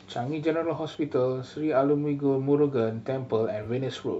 Changi General Hospital Sri Arulmigu Murugan Temple and Venus Road